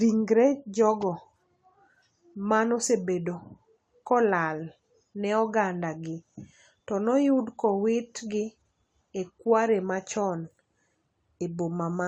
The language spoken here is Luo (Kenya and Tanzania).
ringre jogo mano sebedo kolal ne oganda gi. To noyud kowitgi e kware machon e boma ma